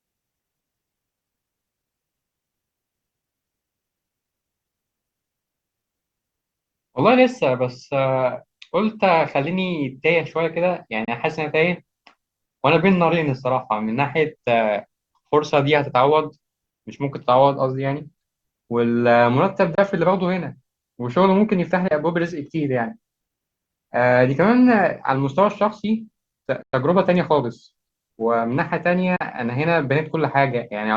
والله لسه بس آه، قلت خليني تايه شويه كده يعني حاسس ان أنا تايه وانا بين نارين الصراحه من ناحيه آه، الفرصه دي هتتعوض مش ممكن تتعوض قصدي يعني والمرتب ده في اللي باخده هنا وشغله ممكن يفتح لي ابواب رزق كتير يعني آه، دي كمان آه، على المستوى الشخصي ت- تجربه تانية خالص ومن ناحيه تانية انا هنا بنيت كل حاجه يعني